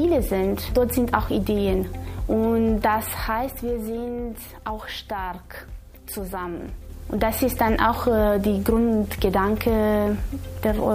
viele sind, dort sind auch Ideen. Und das heißt, wir sind auch stark zusammen. Und das ist dann auch äh, die Grundgedanke der